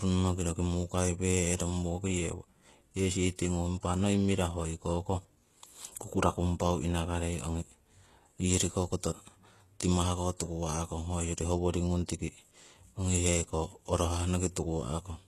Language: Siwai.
ururonoki roki mukaiwe'rong, woki yewo yesi tingu. Impa noi mirahu hoiko koh kukurakung pau inakarei ongi hoyoriko koto timah tuku wa'kong, hoyori hongung tikiheko orohahno tukuwa'kong.